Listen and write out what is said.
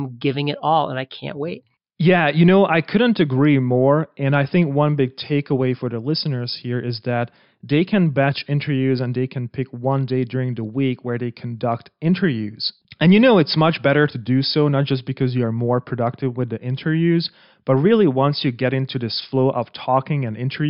am giving it all and I can't wait. Yeah, you know, I couldn't agree more. And I think one big takeaway for the listeners here is that they can batch interviews and they can pick one day during the week where they conduct interviews. And you know, it's much better to do so, not just because you are more productive with the interviews, but really once you get into this flow of talking and